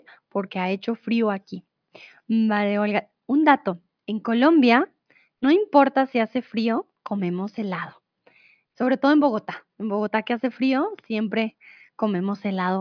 porque ha hecho frío aquí. Vale, Olga, un dato. En Colombia, no importa si hace frío, comemos helado. Sobre todo en Bogotá. En Bogotá que hace frío, siempre comemos helado,